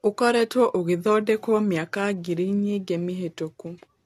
Ũkoretwo ũgĩthondekwo mĩaka ngiri nyingĩ mĩhĩtũku.